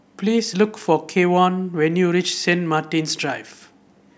please look for Kevon when you reach Saint Martin's Drive